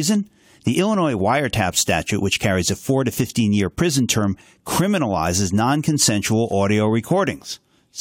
reason? The Illinois wiretap statute, which carries a 4 to 15 year prison term, criminalizes non consensual audio recordings.